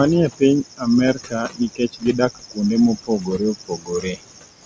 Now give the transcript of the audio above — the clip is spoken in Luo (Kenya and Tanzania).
ni e piny Amerka nikech gidak kuonde mopogore opogore